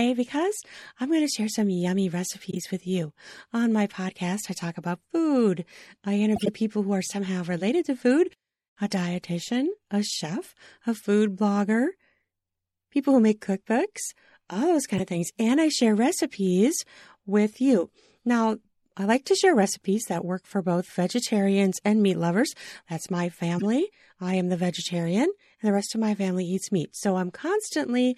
because I'm going to share some yummy recipes with you. On my podcast, I talk about food. I interview people who are somehow related to food, a dietitian, a chef, a food blogger, people who make cookbooks, all those kind of things. And I share recipes with you. Now, I like to share recipes that work for both vegetarians and meat lovers. That's my family. I am the vegetarian and the rest of my family eats meat. So I'm constantly